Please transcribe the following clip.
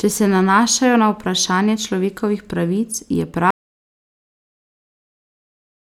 Če se nanašajo na vprašanje človekovih pravic, je prav,